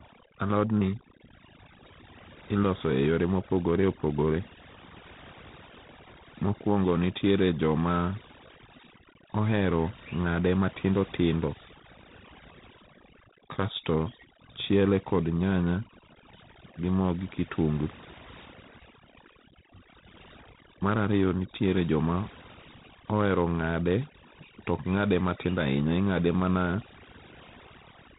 Alodni iloso eyore mopogore opogore. Mokuongo nitiere joma ohero ng'ade matindo tindo kasto chiele kod nyanya gi mo gi kitunguu. Mar ariyo nitiere joma ohero ng'ade to ok ng'ade matindo ahinya, ing'ade mana